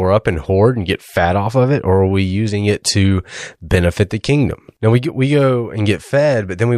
up and hoard and get fat off of it? Or are we using it to benefit the kingdom? Now we get, we go and get fed, but then we